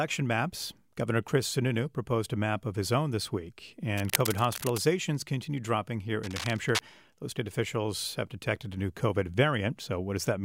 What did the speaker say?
election maps. Governor Chris Sununu proposed a map of his own this week, and COVID hospitalizations continue dropping here in New Hampshire. Those state officials have detected a new COVID variant. So, what does that